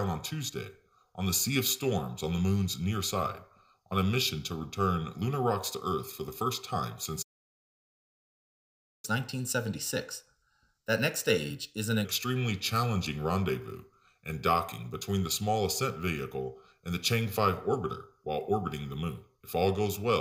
on Tuesday on the Sea of Storms on the moon's near side on a mission to return lunar rocks to Earth for the first time since 1976. That next stage is an extremely challenging rendezvous and docking between the small ascent vehicle and the Chang'e 5 orbiter while orbiting the moon. If all goes well,